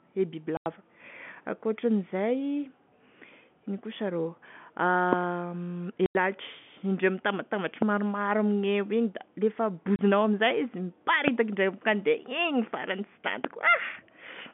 e bibilava, ankoatran'izay ino koa sa rô e lalitry indreo mitambatambatry maromaro amigneo igny da lefa bozinao amizay izy miparitaky indraiky m- ka de igny farany e sy tantiko ah